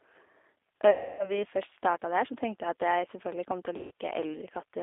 først starta det her så tenkte jeg at jeg selvfølgelig kom til like eldre katter